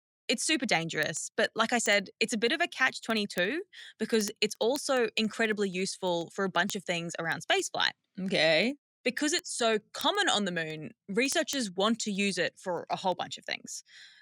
it's super dangerous. But like I said, it's a bit of a catch 22 because it's also incredibly useful for a bunch of things around spaceflight. Okay. Because it's so common on the moon, researchers want to use it for a whole bunch of things.